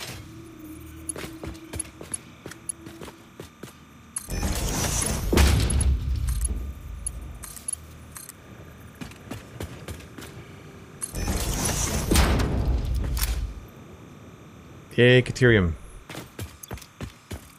Okay, Caterium.